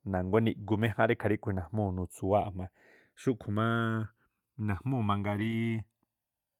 Na̱nguá niꞌgu méjánꞌ rá, ikhaa ríꞌkhu̱ najmúu̱ nutsuwáa̱ꞌ jma̱a, xúꞌkhu̱ máá najmúu̱ mangaa ríí